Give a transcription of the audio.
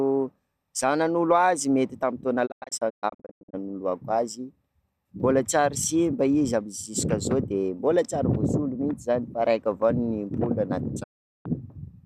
zaho nanolo azy, mety tamin'ny taona lasa ngamba no nanoloako azy, mbola tsy ary simba izy avy ziska zao de mbola tsa ary voasolo mihintsy zany fa araika avao ny ampola anatin'ny